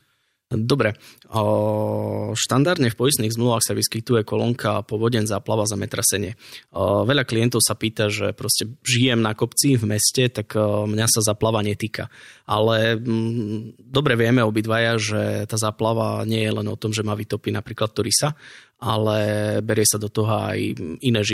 Dobre, o, štandardne v poistných zmluvách sa vyskytuje kolónka povodeň, záplava, metrasenie. O, veľa klientov sa pýta, že proste žijem na kopci v meste, tak o, mňa sa záplava netýka. Ale m, mm, dobre vieme obidvaja, že tá záplava nie je len o tom, že ma vytopí napríklad Torisa, rysa, ale berie sa do toho aj iné